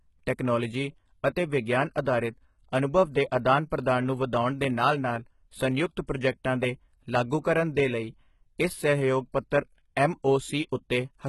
technology ਅਤੇ ਵਿਗਿਆਨ ਅਧਾਰਿਤ ਅਨੁਭਵ ਦੇ ਅਦਾਨ ਪ੍ਰਦਾਨ ਨੂੰ ਵਧਾਉਣ ਦੇ ਨਾਲ-ਨਾਲ ਸੰਯੁਕਤ ਪ੍ਰੋਜੈਕਟਾਂ ਦੇ ਲਾਗੂਕਰਨ ਦੇ ਲਈ ਇਸ ਸਹਿਯੋਗ ਪੱਤਰ ਐੱਮ ਓ ਸੀ ਉੱਤੇ